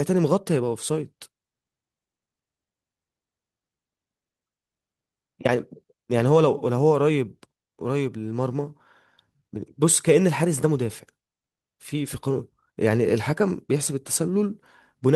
تاني مغطي هيبقى اوفسايد يعني يعني هو لو لو هو قريب قريب للمرمى بص كأن الحارس ده مدافع في في قانون يعني الحكم بيحسب التسلل